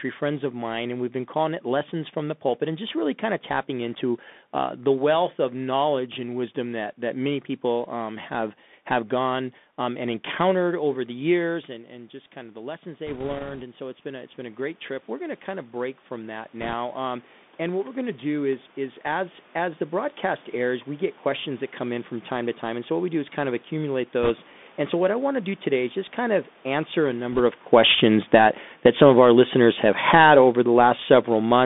friends of mine, and we've been calling it lessons from the pulpit, and just really kind of tapping into uh, the wealth of knowledge and wisdom that that many people um, have have gone um, and encountered over the years and, and just kind of the lessons they've learned. And so it's been a, it's been a great trip. We're going to kind of break from that now. Um, and what we're going to do is is as as the broadcast airs, we get questions that come in from time to time. And so what we do is kind of accumulate those. And so what I want to do today is just kind of answer a number of questions that that some of our listeners have had over the last several months